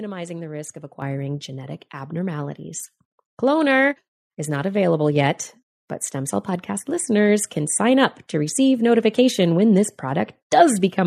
minimizing the risk of acquiring genetic abnormalities. CloneR is not available yet, but Stem Cell Podcast listeners can sign up to receive notification when this product does become